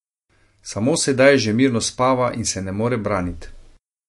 Samo sedaj že mirno spava in se ne more branit.